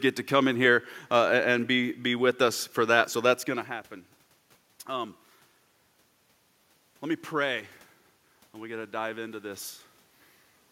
get to come in here uh, and be, be with us for that. So that's going to happen. Um, let me pray and we got to dive into this